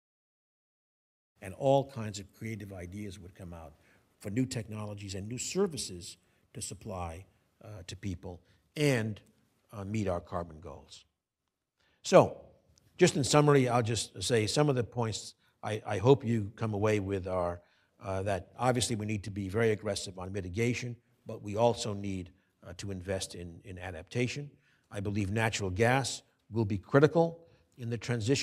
another big jump and all kinds of creative ideas would come out for new technologies and new services to supply uh, to people and uh, meet our carbon goals. So, just in summary, I'll just say some of the points I, I hope you come away with are uh, that obviously we need to be very aggressive on mitigation, but we also need uh, to invest in, in adaptation. I believe natural gas will be critical in the transition